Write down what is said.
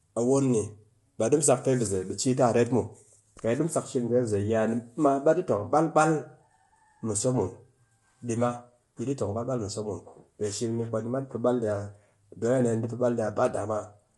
a wen ni. Ba di mu sak pe bise be ci taa a ret muw, kat yi di mu sak shim pe bise, ya ni di tong a ɓal ɓal mɨ mi so mun di ma. Yi di ton a ɓal ɓal mi so mun. Pe bal di a ba dama